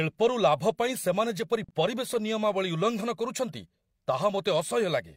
ଶିଳ୍ପରୁ ଲାଭ ପାଇଁ ସେମାନେ ଯେପରି ପରିବେଶ ନିୟମାବଳୀ ଉଲ୍ଲଂଘନ କରୁଛନ୍ତି ତାହା ମୋତେ ଅସହ୍ୟ ଲାଗେ।